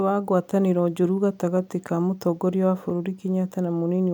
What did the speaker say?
wa ngwatanĩro njũru gatagatĩ ka Mũtongoria wa bũrũri Kenyatta na mũnini